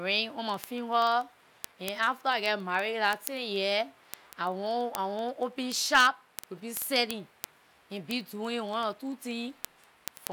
ring on my finger; and after I get marry in dah ten years; I want- I want open shop to be selling, and be doing one or two things for